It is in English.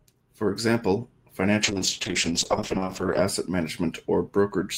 For example, financial institutions often offer asset management or brokerage